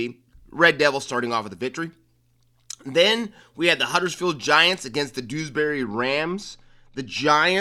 see. Red Devils starting off with a victory. Then we had the Huddersfield Giants against the Dewsbury Rams. The Giants